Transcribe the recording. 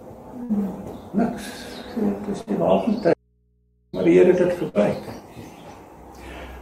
Niks. Dit is nie waargetuig Maar die Here het dit gebruik.